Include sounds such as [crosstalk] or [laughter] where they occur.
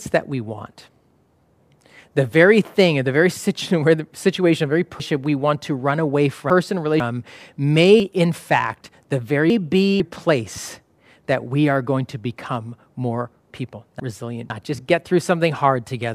that we want the very thing, the very situ- [laughs] situation, the very person, relationship we want to run away from may be, in fact, the very place that we are going to become more resilient people. Not just get through something hard together,